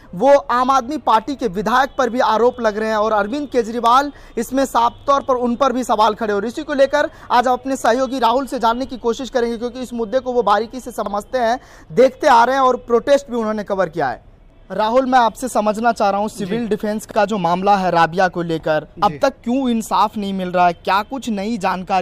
वो आम आदमी पार्टी के विधायक पर भी आरोप लग रहे हैं और अरविंद केजरीवाल इसमें साफ तौर पर उन पर भी सवाल खड़े हो रहे इसी को लेकर आज आप अपने सहयोगी राहुल से जानने की कोशिश करेंगे क्योंकि इस मुद्दे को वो बारीकी से समझते हैं देखते आ रहे हैं और प्रोटेस्ट भी उन्होंने कवर किया है राहुल मैं आपसे समझना चाह रहा हूँ सिविल डिफेंस का जो मामला है राबिया को लेकर अब तक क्यों इंसाफ नहीं मिल रहा है क्या कुछ नई जानकारी